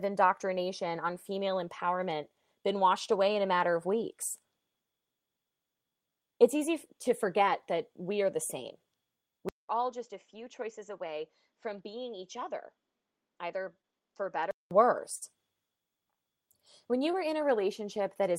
indoctrination on female empowerment been washed away in a matter of weeks? It's easy to forget that we are the same. We are all just a few choices away from being each other, either for better or worse. When you are in a relationship that is